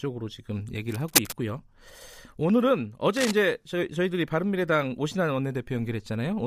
이쪽으로 지금 얘기를 하고 있고요. 오늘은 어제 이제 저희, 저희들이 바른미래당 오신환 원내대표 연결했잖아요.